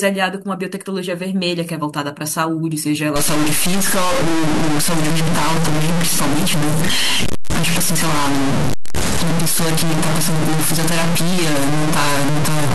aliado com a biotecnologia vermelha, que é voltada para a saúde, seja ela saúde física ou, ou saúde mental também, principalmente, né? Mas, tipo assim, sei lá, um- uma pessoa que está passando por fisioterapia, não tá, não tá,